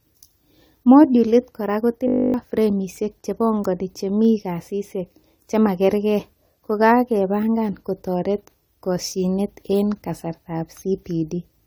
Modulit kora kotibdoi foromishek chebangani chemi kasishek chemakerke kokakebangan kotoret koshinet eng kasrtaab CPD